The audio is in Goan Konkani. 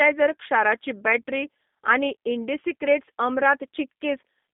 क्षाराची बॅटरी आनी ईंडीसिक्रेट्स अमरांत चिक्कीस